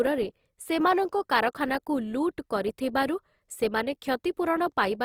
ସେମାନଙ୍କ କାରଖାନାକୁ ଲୁଟ କରିଥିବାରୁ ସେମାନେ କ୍ଷତିପୂରଣ ପାଇବାର